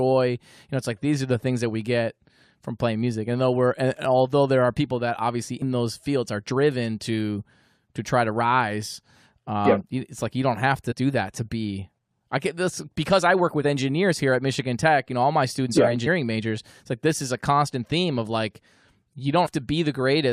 joy. You know, it's like these are the things that we get from playing music. And though we're and although there are people that obviously in those fields are driven to to try to rise, um, yeah. it's like you don't have to do that to be I get this because I work with engineers here at Michigan Tech. You know, all my students yeah. are engineering majors. It's like this is a constant theme of like you don't to be the greatest